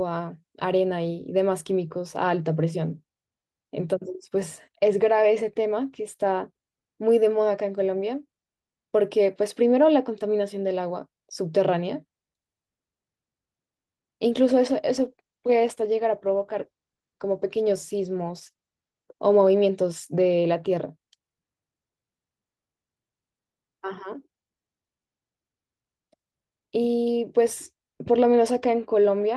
agua, arena y demás químicos a alta presión. Entonces, pues es grave ese tema que está muy de moda acá en Colombia, porque pues primero la contaminación del agua subterránea Incluso eso, eso puede hasta llegar a provocar como pequeños sismos o movimientos de la Tierra. Ajá. Y pues, por lo menos acá en Colombia,